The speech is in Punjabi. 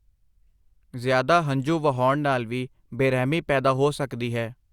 ਜ਼ਿਆਦਾ ਹੰਝੂ ਵਹਾਉਣ ਨਾਲ ਵੀ ਬੇਰਹਿਮੀ ਪੈਦਾ ਹੋ ਸਕਦੀ ਹੈ।